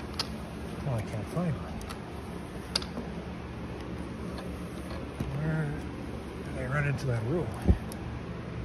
Oh, I can't find one. Where did I run into that rule?